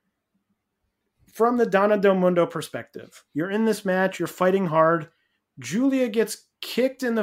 from the Donna Del Mundo perspective, you're in this match, you're fighting hard. Giulia gets kicked in the